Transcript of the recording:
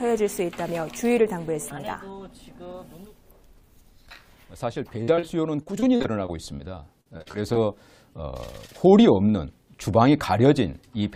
처해질 수 있다며 주의를 당부했습니다. 사실 배달 수요는 꾸준히 늘어나고 있습니다. 예, 그래서 어, 홀이 없는 주방이 가려진 이